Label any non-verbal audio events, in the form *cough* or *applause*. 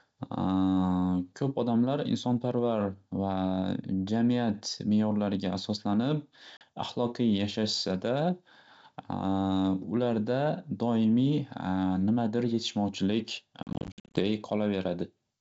*hesitation* Ko'p odamlar insonparvar va jamiyat meyorlariga asoslanib ahloqiy yashashsada, *hesitation* ularda doimiy *hesitation* nimadir yetishmovchilik mavjuddek qolaveradi. *noise*